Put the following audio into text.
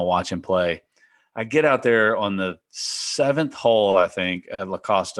watch him play. I get out there on the seventh hole, I think, at La Costa,